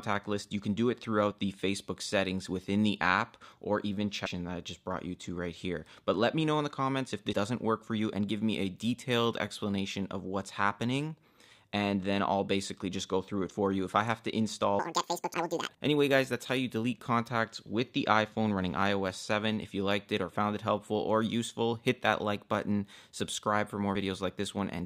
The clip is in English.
contact list, you can do it throughout the Facebook settings within the app or even check section that I just brought you to right here. But let me know in the comments if this doesn't work for you and give me a detailed explanation of what's happening and then I'll basically just go through it for you. If I have to install or get Facebook I will do that. Anyway, guys, that's how you delete contacts with the iPhone running iOS 7. If you liked it or found it helpful or useful, hit that like button, subscribe for more videos like this one, and